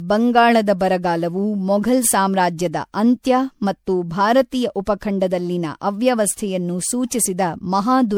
ಬಂಗಾಳದ ಬರಗಾಲವು ಮೊಘಲ್ ಸಾಮ್ರಾಜ್ಯದ ಅಂತ್ಯ ಮತ್ತು ಭಾರತೀಯ ಉಪಖಂಡದಲ್ಲಿನ ಅವ್ಯವಸ್ಥೆಯನ್ನು ಸೂಚಿಸಿದ